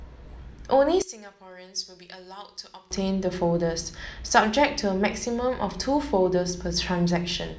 only Singaporeans will be allowed to obtain the folders subject to a maximum of two folders per transaction